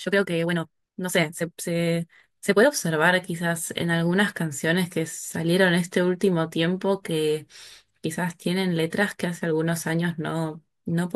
yo creo que, bueno, no sé, se, se, se puede observar quizás en algunas canciones que salieron este último tiempo que quizás tienen letras que hace algunos años no, no